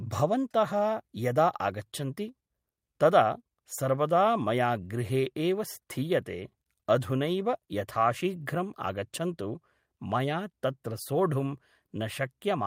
भवन्तः यदा अगच्छन्ति तदा सर्वदा मया गृहे एव स्थीयते अधुनैव यथाशीघ्रम् आगच्छन्तु मया तत्र सोढुं न